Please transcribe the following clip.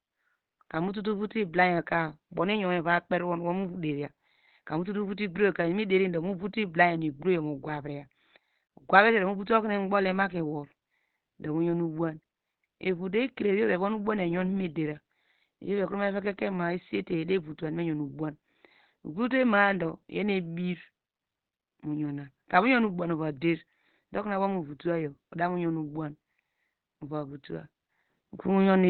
kam mutotovot ubleyo, ubunu iyorwo ivakperi won kam movoto ibleyo nu igroyo mugraviya ugravite muvo okunu igboli imakiwo do muyon ublowan, ewei evo evonu ubuwan evame votowa evo emeyo ubowayor miwi aki uvote madu iyonu ibite ka eyon ubowa uvader ukromu yon